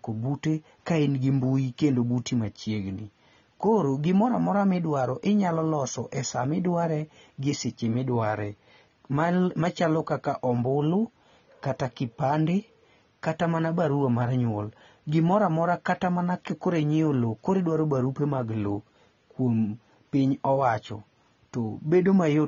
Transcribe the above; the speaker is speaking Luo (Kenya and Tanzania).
bute ka in gi mbui kendo buti machiegni. Koro gimoro amora midwaro inyalo loso e sama idware eseche ma idware machalo kaka ombulu, kata kipande, kata mana barua mar nyuol. Gimoro amora kata mana ka koro inyiewo lowo koro idwaro barupe mag lowo, kuom piny owacho to bedo